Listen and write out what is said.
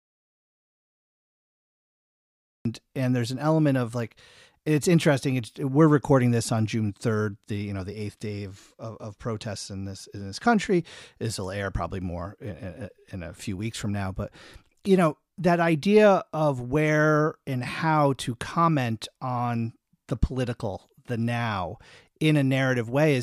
and and there's an element of like, it's interesting. It's, we're recording this on June third, the you know the eighth day of, of, of, protests in this in this country. This will air probably more in, in a few weeks from now, but you know that idea of where and how to comment on the political the now in a narrative way is